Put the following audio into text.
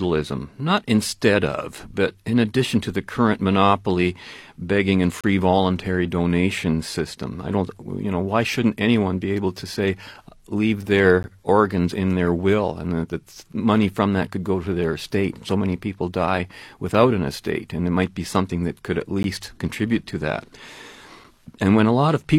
capitalism, not instead of, but in addition to the current monopoly, begging, and free voluntary donation system. I don't, you know, why shouldn't anyone be able to say, leave their organs in their will and that, that money from that could go to their estate. So many people die without an estate, and it might be something that could at least contribute to that. And when a lot of